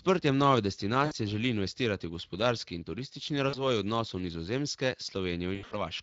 odprtjem nove destinacije želi investirati v gospodarski in turistični razvoj odnosov Nizozemske s Slovenijo in Hrvaško.